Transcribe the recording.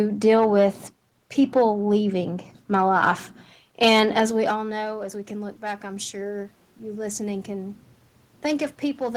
deal with people leaving my life. And as we all know, as we can look back, I'm sure you listening can think of people